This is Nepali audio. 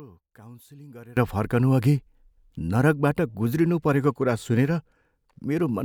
काउन्सिलिङ गरेर फर्कनु अघि नरकबाट गुज्रिनु परेको कुरा सुनेर मेरो